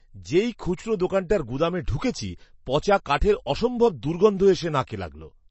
যেই খুচরো দোকানটার গুদামে ঢুকেছি পচা কাঠের অসম্ভব দুর্গন্ধ এসে নাকে লাগল।